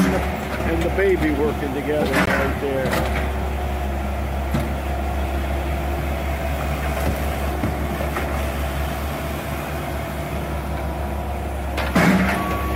and the, and the baby working together right there.